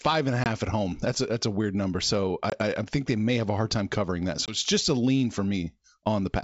five and a half at home. That's a, that's a weird number. So I, I think they may have a hard time covering that. So it's just a lean for me on the